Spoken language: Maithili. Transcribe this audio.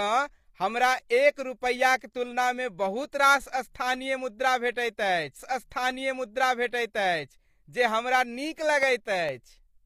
हमरा एक रुपयाक तुलनामे बहुत रास स्थानीय मुद्रा भेटैत अछि जे हमरा नीक लगैत अछि।